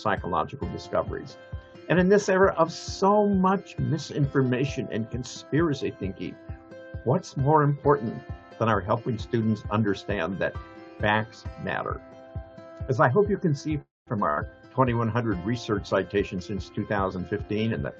psychological discoveries. And in this era of so much misinformation and conspiracy thinking, what's more important than our helping students understand that facts matter? As I hope you can see from our 2100 research citations since 2015 and the